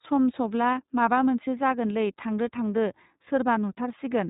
सम सब्ला माबा मोनसे जागोनलै थांदो थांदो सोरबा नुथारसिगोन